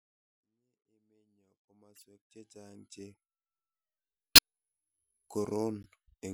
tinye emenyo komoswek che chang' che kororn